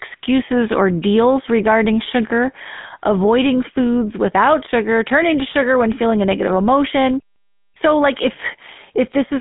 excuses or deals regarding sugar, avoiding foods without sugar, turning to sugar when feeling a negative emotion, so like if if this is